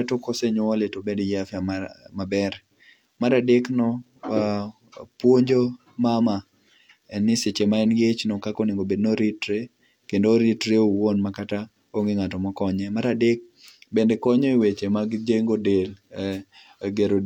tok kosenyuole tobed gi [css]afya maber. Mar adek no, puonjo mama e ni seche maen gi ich no kaka onego obedni ritre, kendo oritre owuon makata onge ngatma okonye. Mar adek bende konye e weche mag jengo del, eeh, gero